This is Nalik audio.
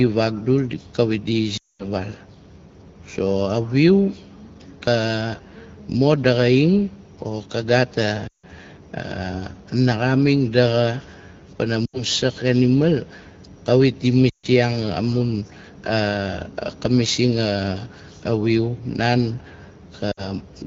vakdul, kawit di vaal so a wiu, ka mo daxaing or ka gat a naxaamina daxa pana mun sak enimal, kawit di masing a mun wiu naan ka